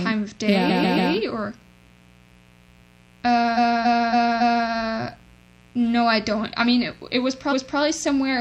time? of day yeah. or uh no, I don't. I mean, it, it was probably somewhere